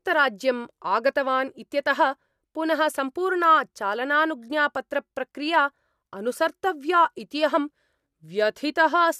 संयुक्तराज्यम् आगतवान् इत्यतः पुनः सम्पूर्णा चालनानुज्ञापत्रप्रक्रिया अनुसर्तव्या इति अहं व्यथितः अस्मि।